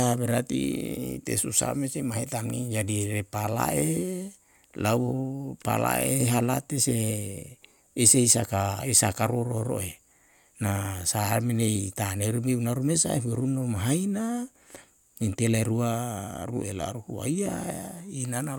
berarti te susah me se mahe tamni. jadi re palae lau pala'e halate se isi saka isakaru ro'o ro'e na sahae me ni taneiru mi unaru mesa ehu eru no mahaina inte lai rua ru elaru huaia i nana